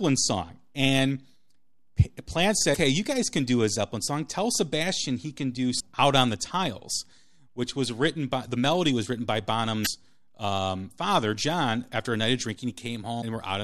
song. And Plant said, okay, you guys can do a Zeppelin song. Tell Sebastian he can do Out on the Tiles, which was written by, the melody was written by Bonham's um, father, John. After a night of drinking, he came home and we're out